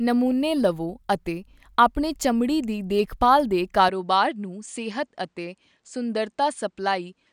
ਨਮੂਨੇ ਲਵੋ ਅਤੇ ਆਪਣੇ ਚਮੜੀ ਦੀ ਦੇਖਭਾਲ ਦੇ ਕਾਰੋਬਾਰ ਨੂੰ ਸਿਹਤ ਅਤੇ ਸੁੰਦਰਤਾ ਸਪਲਾਈ